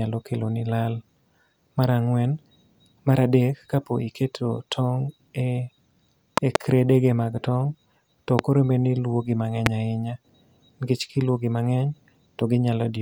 onyalo kelo ni lal. Mar ang'wen, mar adek, ka po iketo tong' e e crate ge mag tong', tok oro bed ni ilwo gi mangény ahinya. Nikech ka ilwo gi mangény to ginyalo